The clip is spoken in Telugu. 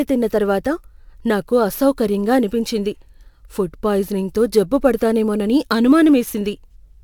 తిన్న తర్వాత నాకు అసౌకర్యంగా అనిపించింది, ఫుడ్ పాయిజనింగ్తో జబ్బు పడతానేమోనని అనుమానమేసింది.